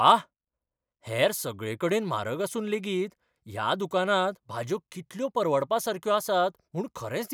वाह, हेर सगळेकडेन म्हारग आसून लेगीत ह्या दुकानांत भाजयो कितल्यो परवडपा सारक्यो आसात म्हूण खरेंच